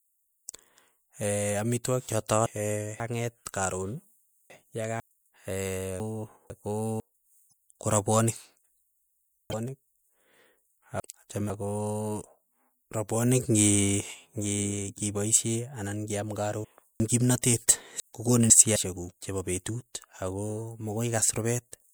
amitwogik chata yakang'et karoon ko ko rapwonik, achame rapwonik ako rapwonik ngi ng'i ng'i paishe anan ng'iam karon kokonin kimnatet siaee kasishek kuk chepo petut ako mokoikas rupet